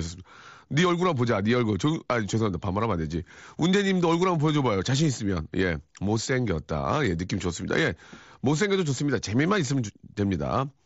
보내주셨습니다. 네 얼굴 한번 보자. 네 얼굴. 조, 아, 죄송합니다. 반말하면 안 되지. 운재 님도 얼굴 한번 보여줘봐요. 자신 있으면. 예. 못생겼다. 예, 느낌 좋습니다. 예. 못생겨도 좋습니다. 재미만 있으면 주, 됩니다.